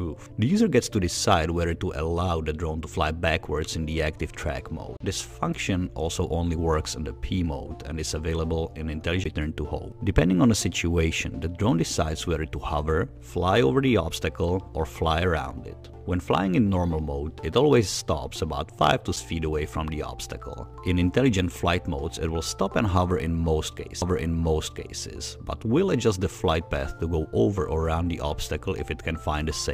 proof. The user gets to decide whether to allow the drone to fly backwards in the active track mode. This function also only works in the P mode and is available available in intelligent return to home. Depending on the situation, the drone decides whether to hover, fly over the obstacle or fly around it. When flying in normal mode, it always stops about 5 to feet away from the obstacle. In intelligent flight modes, it will stop and hover in most cases, but will adjust the flight path to go over or around the obstacle if it can find a safe